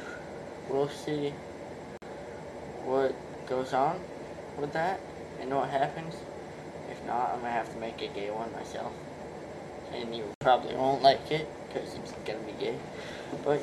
we'll see what goes on with that and what happens. If not, I'm gonna have to make a gay one myself and you probably won't like it because it's gonna be gay. But